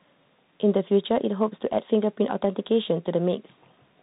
in the future IT hopes to add fingerprint authentication to the mix